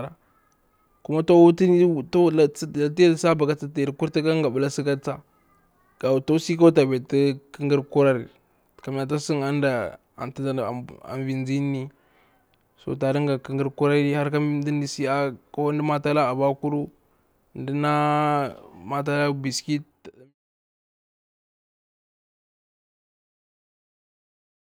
kullum tu yar saba ka tsa laku tu ka kwa, ta kwa si ta letu ƙagar kurari, kamyar ta sida ada vin tsirni, ta ɗanga, ƙagar kurari har ka ndani si. ko nda matala abakuru, nda na matala biscuit ta mɗamya ko nda paktalari nyatha ta ndamya.